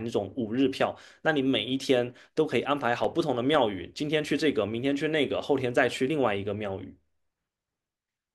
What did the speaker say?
那种五日票。那你每一天都可以安排好不同的庙宇，今天去这个，明天去那个，后天再去另外一个庙宇。